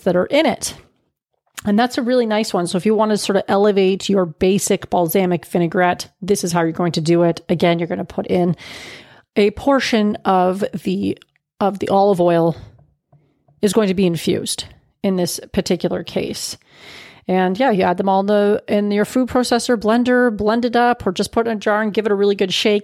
that are in it. And that's a really nice one. So if you want to sort of elevate your basic balsamic vinaigrette, this is how you're going to do it. Again, you're going to put in a portion of the of the olive oil is going to be infused in this particular case. And yeah, you add them all in, the, in your food processor blender, blend it up, or just put in a jar and give it a really good shake.